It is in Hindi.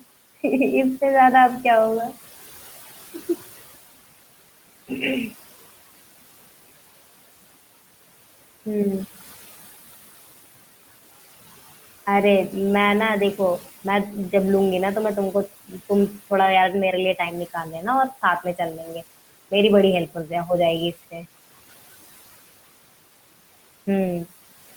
इससे ज्यादा अब क्या होगा हम्म अरे मैं ना देखो मैं जब लूंगी ना तो मैं तुमको तुम थोड़ा यार मेरे लिए टाइम निकाल लेना और साथ में चल लेंगे मेरी बड़ी हेल्प हो जाए हो जाएगी इससे हम्म